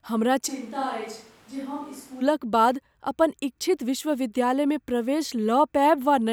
हमरा चिन्ता अछि जे हम इसकुलक बाद अपन इच्छित विश्वविद्यालयमे प्रवेश लऽ पाएब वा